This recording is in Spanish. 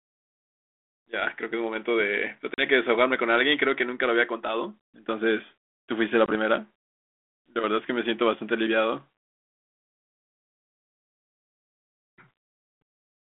Ya, creo que es momento de... Pero tenía que desahogarme con alguien, creo que nunca lo había contado. Entonces, tú fuiste la primera. La verdad es que me siento bastante aliviado.